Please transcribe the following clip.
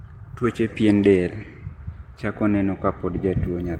tuoche pien del chako neno kapod jatuwo